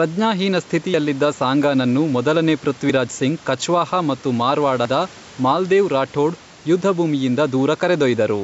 ಪ್ರಜ್ಞಾಹೀನ ಸ್ಥಿತಿಯಲ್ಲಿದ್ದ ಸಾಂಗಾನನ್ನು ಮೊದಲನೇ ಪೃಥ್ವಿರಾಜ್ ಸಿಂಗ್ ಕಛ್ವಾಹಾ ಮತ್ತು ಮಾರ್ವಾಡದ ಮಾಲ್ದೇವ್ ರಾಠೋಡ್ ಯುದ್ಧಭೂಮಿಯಿಂದ ದೂರ ಕರೆದೊಯ್ದರು.